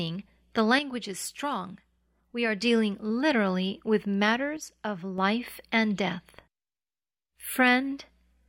the language is strong. We are dealing literally with matters of life and death. Friend,